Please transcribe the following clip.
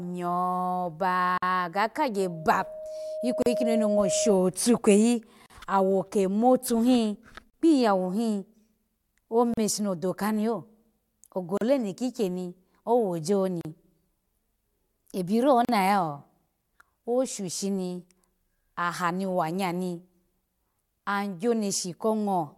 nyo ba ga kagya ba ikweyi kono yino ngo shotu ikweyi wo kemo ta hin kpi yawuhin ome shino doka nu yo ogole eno ki kyeni owosinoni abiro onayo oshu shini ahani wa nya ni. agyo neshi ko ngo